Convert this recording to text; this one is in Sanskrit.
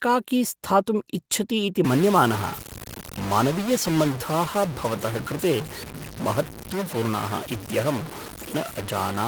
एकाकी स्थातुम् इच्छति इति मन्यमानः, मानवीयसम्बन्धाः भवतः कृते महत्त्वपूर्णाः इत्यहं न अजानाम्।